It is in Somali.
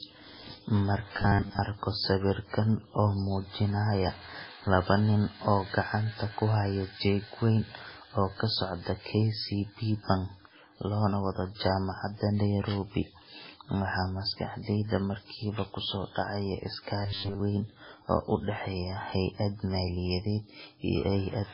Markaan arko sawirkan oo muujinaya laba nin oo gacanta ku haya jeeg weyn oo ka socda KCB Bank loona wado Jaamacadda Nairobi, waxa maskaxdayda markiiba ku soo dhacaya iskaashi weyn oo u dhexeeya hay’ad maaliyadeed iyo hay’ad